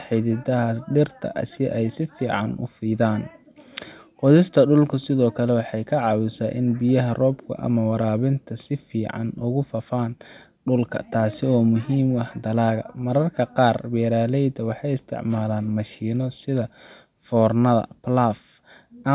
xididdada dhirta in ay si fiican u fidaan. Qodista dhulka sidoo kale waxay ka caawisaa in biyaha roobka ama waraabinta si fiican ugu faafaan dhulka, taasoo muhiim u ah dalagga. Mararka qaar, beeraleyda waxay isticmaalaan mashiinno sida foornada plough